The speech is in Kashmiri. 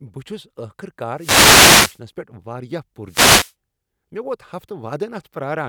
بہٕ چھس ٲخٕر کار یہ فلم وُچھنس پیٹھ واریاہ پرجوش ۔ مے٘ ووت ہفتہٕ وادن اتھ پراران